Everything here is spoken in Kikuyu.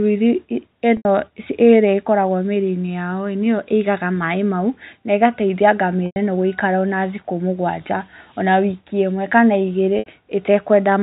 mĩruiri ĩno ĩrĩa ĩkoragwo mĩĩrĩ-inĩ yaoĩ, nĩyo igaga maaĩ mau, na ĩgataithia ngamĩra ĩno gũikara ona thikũ mũgwanja, ona wiki ĩmwe kana igĩrĩ, ĩtekwenda